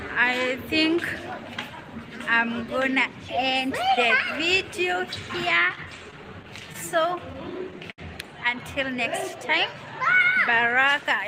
I think I'm gonna end the video here so until next time baraka